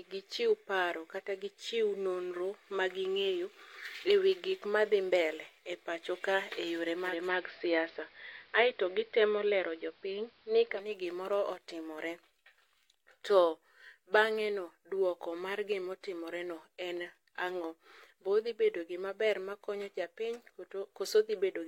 gichiw paro kata gichiw nonro ma ging'eyo ewi gik madhi mbele e pacho ka e yore mag siasa. Aeto gitemo lero jopiny ni kaponi gimoro otimore to bang'e no, duoko mar gimotimore no en ang'o? Bo odhi bedo gimaber ma konyo japiny koso dhi bedo